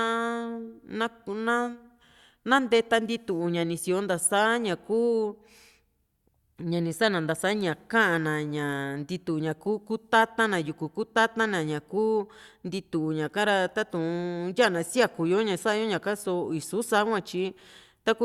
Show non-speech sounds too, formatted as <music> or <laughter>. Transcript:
na <hesitation> na nteta ntitu ña ni sio´o nta´saa ña kuu ñani sa´na ntasa ña kuu ña ka´an na ntituña kuutatana yuku kutata na ñaku ntiituñaka ra tatu´n yana siakuu yo ña saá yo ñaka só ni susa hua tyi taku